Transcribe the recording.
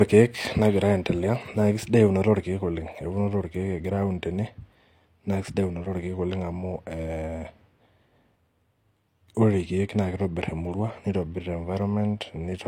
orkeek nagira aendelea naa kisidai eunoto orkeek oleng eunoto orkeek egirae aun tene naa kisidai eunoto orkeek oleng amu eh ore irkeek naa kitobirr emurua nitobirr environment